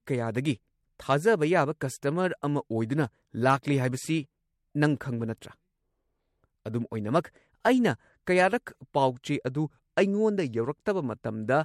ꯀꯌꯥꯗꯒꯤ ꯊꯥꯖꯕ ꯌꯥꯕ ꯀꯁꯇꯃꯔ ꯑꯃ ꯑꯣꯏꯗꯨꯅ ꯂꯥꯛꯂꯤ ꯍꯥꯏꯕꯁꯤ ꯅꯪ ꯈꯪꯕ ꯅꯠꯇ꯭ꯔꯥ, ꯑꯗꯨꯝ ꯑꯣꯏꯅꯃꯛ ꯑꯩꯅ ꯀꯌꯥꯔꯛ ꯄꯥꯎ-ꯆꯦ ꯑꯗꯨ ꯑꯩꯉꯣꯟꯗ ꯌꯧꯔꯛꯇꯕ ꯃꯇꯝꯗ